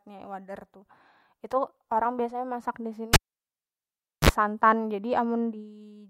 wader tu itu orang biasanya masak disini besantan jadi amun di